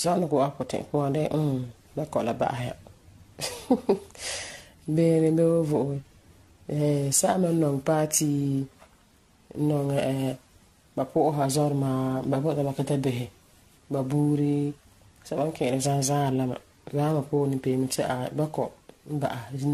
sɛla n ni wa'am fu puti'irɛ puan na de la mmm, bakɔi la ba'asɛ ya. Beere n be'e wan vo'ose. Ɛɛn, sɛba me n nɔŋɛ pa'ati, nɔŋɛ ba pu'usa zɔduma, ba bɔta ba kiŋɛ ta bisɛ ba buuri, sɛba n ki'iri zaɛ zaarɛ la me, bama ba puurɛ ni pee mɛ ti aai, bakɔi n ba'asɛ zina